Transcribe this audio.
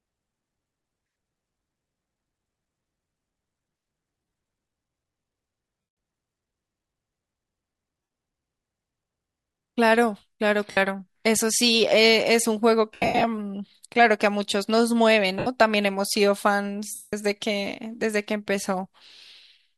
Claro, claro, claro. Eso sí, eh, es un juego que, mm, claro, que a muchos nos mueve, ¿no? También hemos sido fans desde que, desde que empezó.